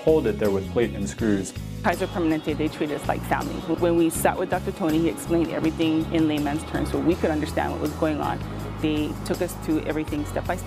hold it there with plate and screws. Kaiser Permanente, they treat us like family. When we sat with Dr. Tony, he explained everything in layman's terms so we could understand what was going on. They took us through everything step by